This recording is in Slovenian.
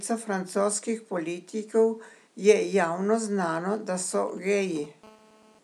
francoskih politikov je javno znano, da so geji.